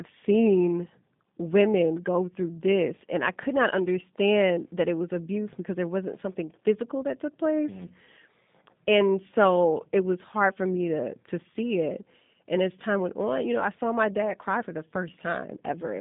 seen women go through this and i could not understand that it was abuse because there wasn't something physical that took place mm. and so it was hard for me to to see it and as time went on, you know, I saw my dad cry for the first time ever in